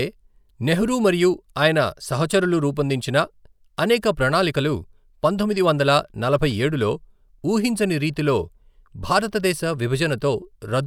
నెహ్రూ మరియు ఆయన సహచరులు రూపొందించిన అనేక ప్రణాళికలు పంతొమ్మిది వందల నలభైఏడులో ఊహించని రీతిలో భారతదేశ విభజనతో రద్దు